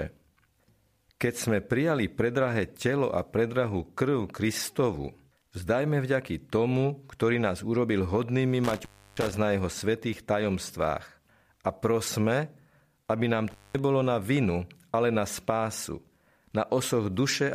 Keď sme prijali predrahé telo a predrahu krv Kristovu, vzdajme vďaky tomu, ktorý nás urobil hodnými na jeho svetých tajomstvách a prosme, aby nám nebolo na vinu, ale na spásu – na osoch duše